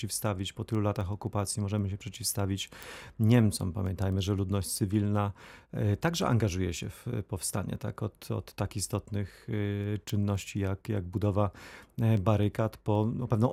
przeciwstawić po tylu latach okupacji, możemy się przeciwstawić Niemcom. Pamiętajmy, że ludność cywilna e, także angażuje się w powstanie, tak? Od, od tak istotnych e, czynności jak, jak budowa barykad po no, pewną